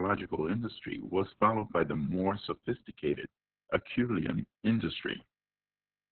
technological industry was followed by the more sophisticated Acheulean industry.